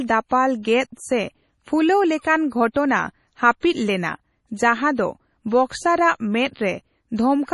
ᱫᱟᱞᱼᱫᱟᱯᱟᱞ ᱜᱮᱫ ᱥᱮ ᱯᱷᱩᱞᱟᱹᱣ ᱞᱮᱠᱟᱱ ᱜᱷᱚᱴᱚᱱᱟ ᱦᱟᱹᱯᱤᱫ ᱞᱮᱱᱟ ᱡᱟᱦᱟᱸ ᱫᱚ ᱵᱚᱠᱥᱟᱨ ᱟᱜ ᱢᱮᱫ ᱨᱮ ᱫᱷᱚᱢᱠᱟᱣ